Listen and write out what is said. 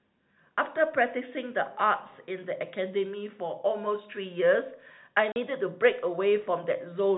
after practising the arts in the academy for almost three years I needed to break away from that zone